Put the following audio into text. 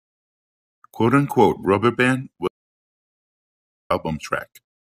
"Rubber Band" was album track.